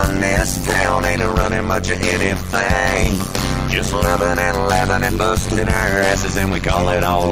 run this town ain't a running much of anything. Just loving and laughing and busting our asses and we call it all